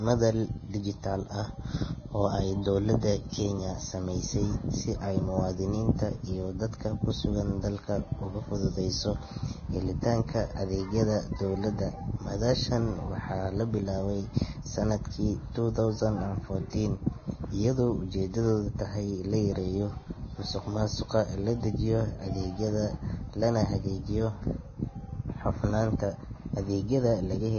madal dhijitaal ah oo ay dowladda Kenya samaysay si ay muwaadiniinta iyo dadka ku sugan dalka ugu fududeyso helitaanka adeegyada dowladda. Madashan waxaa la bilaabay sanadkii two thousand and fourteen iyadoo ujeedadu tahay in la yareeyo musuqmaasuqa, la dedejiyo adeegyada, lana hagaajiyo hufnaanta. Adeegyada laga